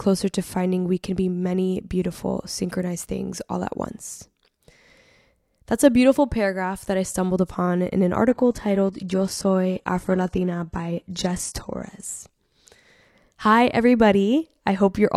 closer to finding we can be many beautiful, synchronized things all at once. That's a beautiful paragraph that I stumbled upon in an article titled Yo Soy Afro Latina by Jess Torres. Hi, everybody. I hope you're